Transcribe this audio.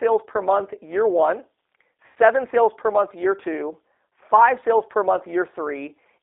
sales per month year one, seven sales per month year two, five sales per month year three,